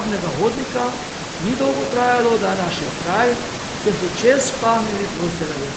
obrambnega hodnika, ni dolgo trajalo, da je našel kraj, kjer so čez pahnili prostega